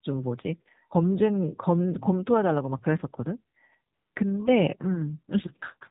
좀 뭐지? 검증, 검, 검토해달라고 막 그랬었거든? 근데, 음,